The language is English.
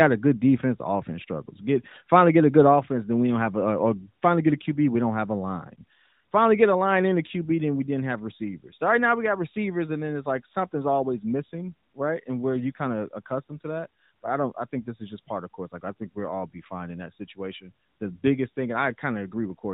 got a good defense, the offense struggles. Get finally get a good offense, then we don't have a or finally get a QB, we don't have a line. Finally get a line in a QB, then we didn't have receivers. So right now we got receivers, and then it's like something's always missing, right? And where you kind of accustomed to that. But I don't. I think this is just part of course. Like I think we'll all be fine in that situation. The biggest thing, and I kind of agree with